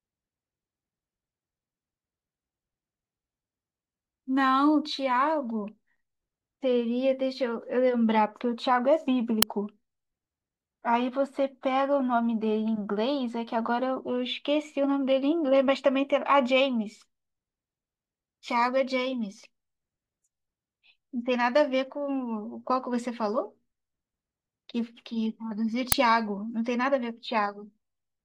Não, Tiago seria, deixa eu eu lembrar, porque o Tiago é bíblico. Aí você pega o nome dele em inglês, é que agora eu, eu esqueci o nome dele em inglês, mas também tem. Ah, James. Thiago é James. Não tem nada a ver com qual que você falou? Que, que traduzir Thiago. Não tem nada a ver com Thiago.